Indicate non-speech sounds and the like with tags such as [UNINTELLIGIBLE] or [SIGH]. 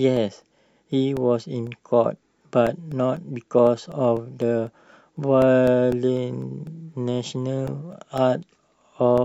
yes he was in court but not because of the [UNINTELLIGIBLE] act of